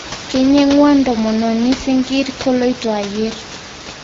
Keinyengua ntomononi singir koloito ayier